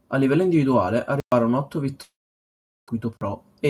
A livello individuale arrivarono otto vittorie circuito Pro e